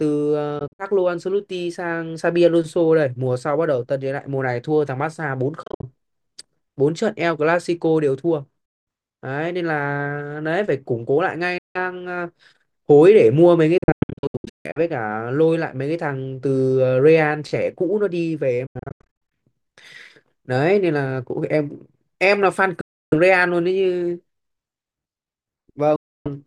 từ ờ, Carlo Ancelotti sang Xabi Alonso đây mùa sau bắt đầu tân thế lại mùa này thua thằng Barca 4-0 4 trận El Clasico đều thua đấy nên là đấy phải củng cố lại ngay đang ờ, hối để mua mấy cái thằng cầu thủ trẻ với cả lôi lại mấy cái thằng từ ờ, Real trẻ cũ nó đi về mà đấy nên là cũng em em là fan thằng Real luôn đấy chứ vâng vâng